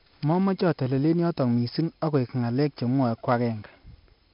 Momeche atelele yotok missing akoek ngalek chomwoei ko akenge